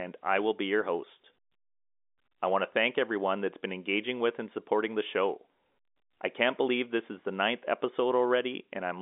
and I will be your host. I want to thank everyone that's been engaging with and supporting the show. I can't believe this is the ninth episode already, and I'm